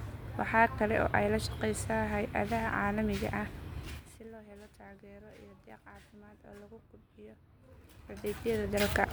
Waxaa kale oo ay la shaqeysaa hay’adaha caalamiga ah si loo helo taageero iyo deeq caafimaad oo lagu kobcinayo adeegyada dalka.